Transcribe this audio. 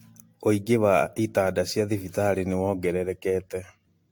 ũingi wa itanda cia thibitarĩ nĩ wongererekete